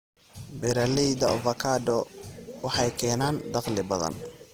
Beeralayda avocado waxay keenaan dakhli badan.